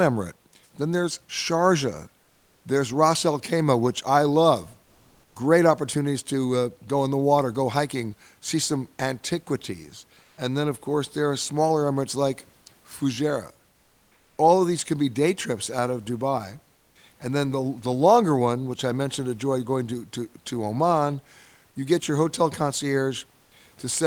emirate. Then there's Sharjah, there's Ras El Khaimah, which I love. Great opportunities to uh, go in the water, go hiking, see some antiquities. And then, of course, there are smaller emirates like Fujairah. All of these can be day trips out of Dubai. And then the, the longer one, which I mentioned a Joy going to, to, to Oman, you get your hotel concierge to set